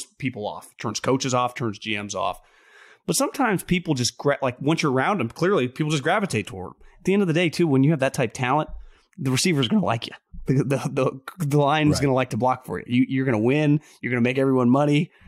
people off, turns coaches off, turns GMs off. But sometimes people just gra- like once you're around them, clearly people just gravitate toward. Them. At the end of the day, too, when you have that type talent, the receiver is going to like you. The the the, the line is right. going to like to block for you. you you're going to win. You're going to make everyone money.